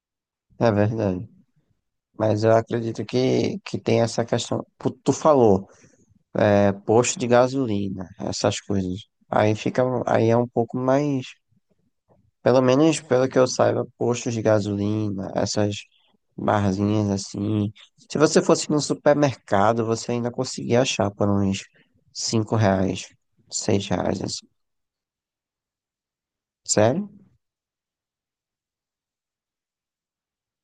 é verdade. Mas eu acredito que, que tem essa questão. Tu tu falou, é posto de gasolina, essas coisas. Aí fica, aí é um pouco mais, pelo menos pelo que eu saiba, postos de gasolina, essas barzinhas assim. Se você fosse num supermercado, você ainda conseguia achar por uns cinco reais, seis reais, assim. Sério?